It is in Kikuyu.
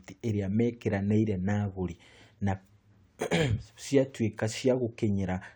ĩrĩa mekĩranĩire na agũri. Na ciatuĩka cia gũkinyĩra